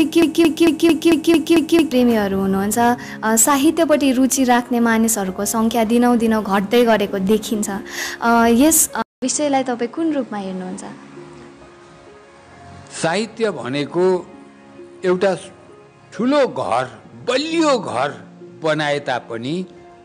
सिक्किममा प्रेमीहरू हुनुहुन्छ साहित्यपट्टि रुचि राख्ने मानिसहरूको सङ्ख्या दिनौँ दिनौँ घट्दै गरेको देखिन्छ यस विषयलाई तपाईँ कुन रूपमा हेर्नुहुन्छ साहित्य भनेको एउटा ठुलो घर बलियो घर बनाए तापनि